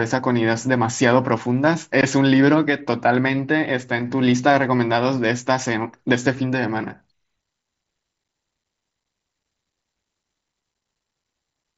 cabeza con ideas demasiado profundas, es un libro que totalmente está en tu lista de recomendados de esta, se- de este fin de semana.